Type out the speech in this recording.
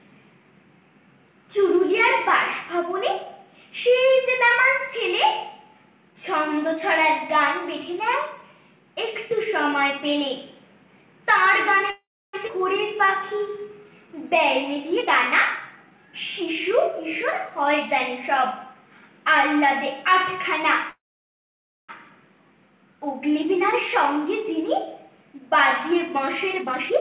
চুরুলিয়ার বাসভবনে সেই যে দামান ছেলে ছন্দ ছড়ার গান বেঁধে নেয় একটু সময় পেলে তার গানেতেই ভোরের পাখি দেয় মিলিয়ে ডানা হয় জানি সব আহ্লাদে আটখানা অগ্নিবীণার সঙ্গে যিনি বাজিয়ে বাঁশের বাঁশি